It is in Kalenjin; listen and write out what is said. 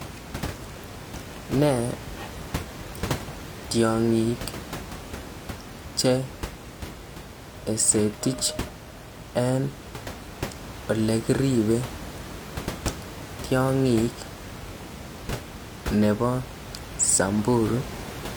Nee tiangiik che esetiich en ole kiribe tiangiik nebo sambuu